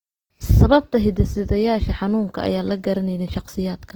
Sababta hidde-sideyaasha xanuunkan ayaan la garanayn shakhsiyaadkan.